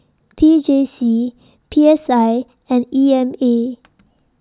T J C P S I and E M A